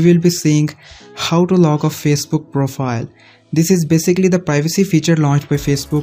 will be seeing how to lock a Facebook profile this is basically the privacy feature launched by Facebook